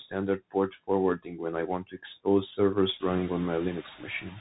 standard port forwarding when I want to expose servers running on my Linux machine.